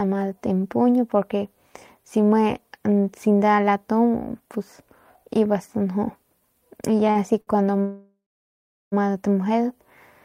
amadan en puño porque si me nda latu pus iba stanju y ya si kun amadat mjedat